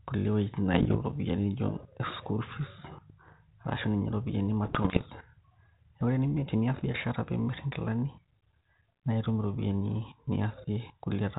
wuejitin nayieu iropiyiani nijo school fees arashu ninye iropiyiani e matumizi neku tenias biashara pimirr inkilani naitum iropiyiani niasie kulie